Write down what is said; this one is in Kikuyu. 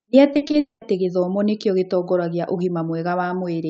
Nĩ eetĩkĩtie atĩ gĩthomo nĩkĩo gĩtongoragia ũgima mwega wa mwĩrĩ.